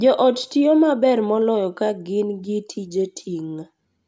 Jo ot tiyo maber moloyo ka gin gi tije, ting’,